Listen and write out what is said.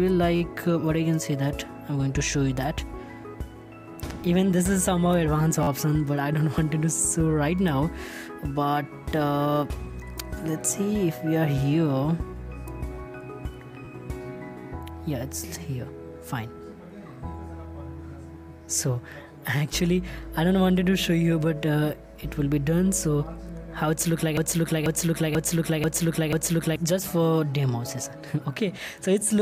will like uh, what i can say that i'm going to show you that even this is somehow advanced option but i don't want to do so right now but uh, let's see if we are here yeah it's here fine so actually i don't wanted to show you but uh, it will be done so how it's look like just for demo session okay so it's look